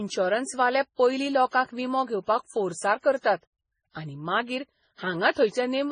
इंश्योरंसवाले पयलीं लोकांक विमो घेवपाक फोर्सार करतात आनी मागीर हांगा थंयचें नेम